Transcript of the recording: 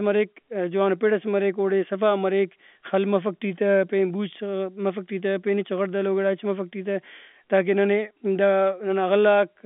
مریک جوہانپڑ ئس مریک اوڑے صفا ہم مریک خل مفک ٹی تہ پین بوچ مفک ٹی پین ہچو غڑدلو گڑا ہچ مفک ٹی تہ تاکہ ننے دا ننا غلہ غاک